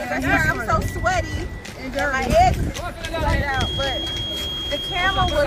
That's why I'm so sweaty and my ex out, but the camel was